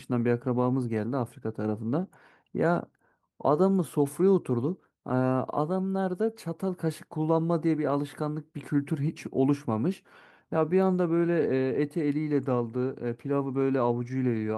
dışından bir akrabamız geldi Afrika tarafından. Ya adamı sofraya oturdu. Ee, Adamlarda çatal kaşık kullanma diye bir alışkanlık, bir kültür hiç oluşmamış. Ya bir anda böyle e, ete eliyle daldı. e, Pilavı böyle avucuyla yiyor.